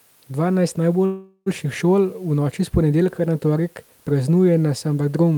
Dvanajst najboljših šol v noči s ponedeljka na torek praznuje na Sambadromu.